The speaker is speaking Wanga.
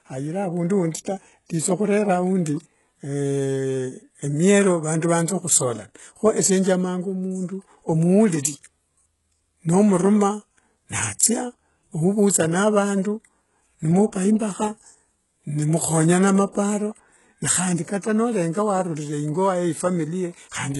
aire avundu undi taa lithukhurera aundi emiero vandu vanthe khusolana. Khwesie enjamanga emundu omuliri nomuruma nathia ouvutha na vandu, nimupaa imbakha ninukhonyana maparo nehandi kata nolenga warurire ingowr ifamilia ye handi